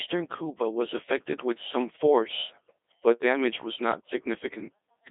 Eastern Cuba was affected "with some force", but damage was not significant.